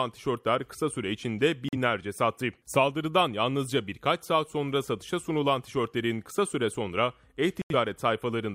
tişörtler kısa süre içinde binlerce sattı. Saldırıdan yalnızca birkaç saat sonra satışa sunulan tişörtlerin kısa süre sonra e-ticaret sayfalarından